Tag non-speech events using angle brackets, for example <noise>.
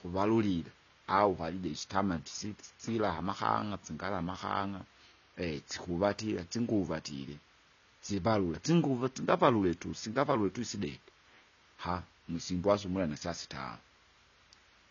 jakuvalulila, au kwajili jaistama ntsingi ntsila amakang'a singala amakang'a, <hesitation> sikuvatira singuvatire, sivarula singuve singavalule tu singavalule tu isideke, haa! msimbwasu umwene syasitamu.